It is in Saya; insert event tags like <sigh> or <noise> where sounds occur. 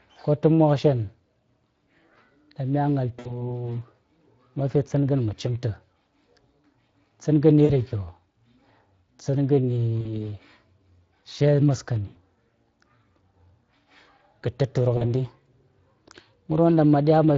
ko ta mokshen, ɗan mya ŋal ma̱ fi tsangan ma cimta. Tsangan iri gyo? tsangan <hesitation> se maskan; gadta-tur ngandi. ngarwon ɗaŋ ma̱ ɗya ma̱